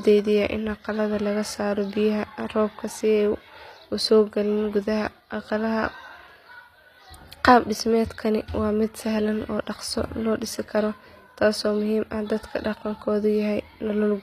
fududeeya in aqalka laga saaro biyaha roobka si aysan u soo gelin gudaha aqalka qaab dhismeedkani waa mid sahlan oo dhaqso loo dhisi karo taasoo muhiim u ah dadka dhaqankoodu yahay nolol